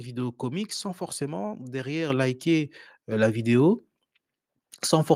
vidéos comiques sans forcément derrière liker euh, la vidéo, sans